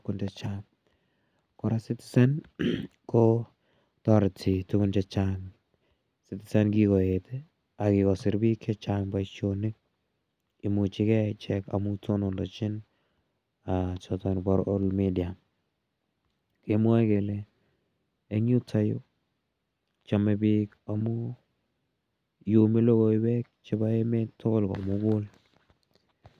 tugun che chang'. Kora Citizen ko tareti tugun che chang'. Citizen kikoet ako kikosir pik che chang' poishonik. Imuchi ge ichek amu tonondachin choton chepo Royal media. Kemwae kele eng' yutayu, chame pik amu iumi logoiwek chepo emet tugul ko mugul.